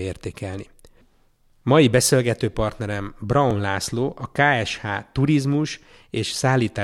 értékelni. Mai beszélgető partnerem Braun László, a KSH turizmus és szállítás